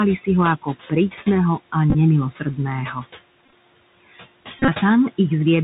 si ho ako prísneho a nemilosrdného. Satan ich zviedol